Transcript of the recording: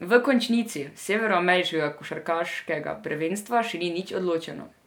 V končnici severnoameriškega košarkarskega prvenstva še nič ni odločeno.